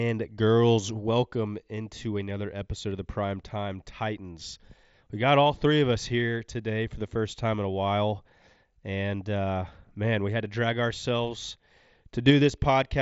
and girls, welcome into another episode of the Prime Time Titans. We got all three of us here today for the first time in a while. And uh, man, we had to drag ourselves to do this podcast